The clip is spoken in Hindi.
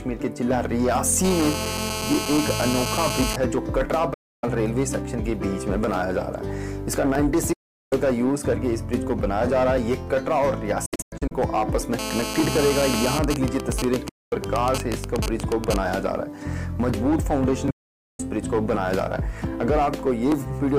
कश्मीर के जिला रियासी में ये एक अनोखा ब्रिज है जो कटरा रेलवे सेक्शन के बीच में बनाया जा रहा है इसका 96 केबल का यूज करके इस ब्रिज को बनाया जा रहा है ये कटरा और रियासी सेक्शन को आपस में कनेक्टेड करेगा यहाँ देख लीजिए तस्वीरें प्रकार से इसका ब्रिज को बनाया जा रहा है मजबूत फाउंडेशन इस ब्रिज को बनाया जा रहा है अगर आपको ये वीडियो